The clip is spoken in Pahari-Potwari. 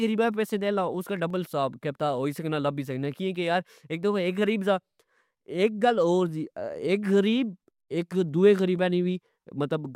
غریبہ کی پیسے دہہ نا اسنا ڈبل کہ پتا ہوئی سکنا لبی سکنا کیاکہ یار اک غریب سا اک گل ہور سی اک غریب اک دؤئے غریبہ نی وی